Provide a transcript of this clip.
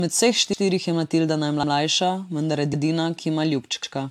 vseh štirih je Matilda najmlajša, vendar edina, ki ima ljubčka.